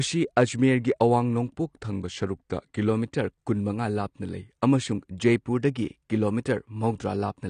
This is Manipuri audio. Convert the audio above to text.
ꯃꯁꯤ ꯑꯖꯃꯦꯔꯒꯤ ꯑꯋꯥꯡ ꯅꯣꯡꯄꯣꯛ ꯊꯪꯕ ꯁꯔꯨꯛꯇ ꯀꯤꯂꯣꯃꯤꯇꯔ ꯀꯨꯟꯃꯉꯥ ꯂꯥꯞꯅ ꯂꯩ ꯑꯃꯁꯨꯡ ꯖꯦꯄꯨꯔꯗꯒꯤ ꯀꯤꯂꯣꯃꯤꯇꯔ ꯃꯧꯗ꯭ꯔꯥ ꯂꯥꯞꯅ